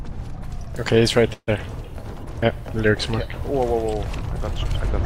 Okay, he's right there. Yeah, lyrics mark. Whoa, whoa, whoa. I got, I got